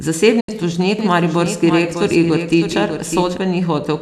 Zasebni tožnik, mariborski rektor Igor Tičar, sodbe ni hotel